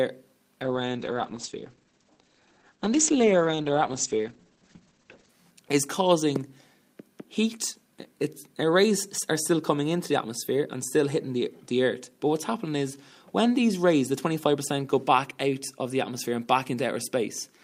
around our atmosphere. And this layer around our atmosphere is causing heat. It's, our rays are still coming into the atmosphere and still hitting the, the earth. But what's happening is when these rays, the 25%, go back out of the atmosphere and back into outer space,